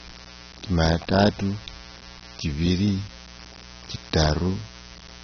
Jumaatatu, chivili, chitaru,